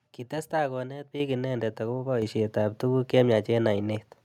Kitestai konet bik inendet akobo boishet ab tukuk chemyach eng ainet.